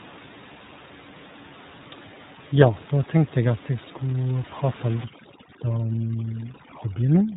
Ja, da tenkte jeg at jeg skulle prate litt om hobbyen min.